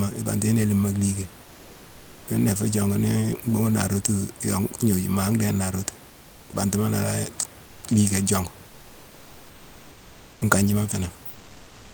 ibantinélima lhiiké. Yuna ifu jongu nii mbhunghune na rootu iyongu-gnoju-mhaa ndéne na rootu. Ibantima la lhiiké jongu. Nkanjima nfé nangh,